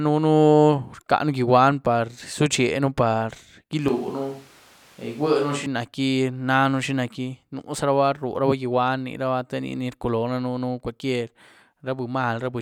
Danënu rcán gyigwan par zucheën, par iluën, gyígwueën xinac´gi nanën, chi nac´gí. Nuzaraba ruraba gyigwan rniraba te nini rculoën, daa nunu cualquier ra buny mal, ra